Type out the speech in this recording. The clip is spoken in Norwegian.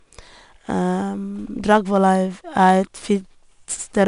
Dragvoll eif er et fint sted